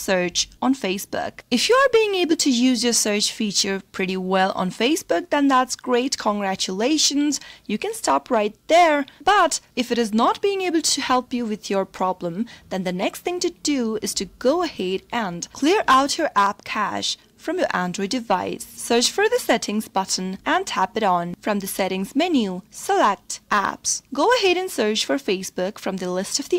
search on Facebook. If you are being able to use your search feature pretty well on Facebook, then and that's great, congratulations, you can stop right there. But if it is not being able to help you with your problem, then the next thing to do is to go ahead and clear out your app cache from your Android device. Search for the Settings button and tap it on. From the Settings menu, select Apps. Go ahead and search for Facebook from the list of the